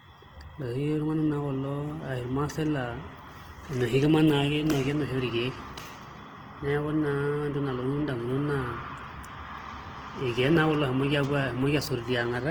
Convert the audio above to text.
neeku iloshi tung'anak naa kulo ashu iloshi maasai oitumia enoshi kima ake orkeek neeku naa ore entoki nalotu indamunot naa irkeek naa kulo ooshomoki aasotu tiang'ata